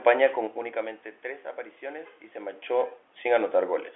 campaña con únicamente tres apariciones y se marchó sin anotar goles.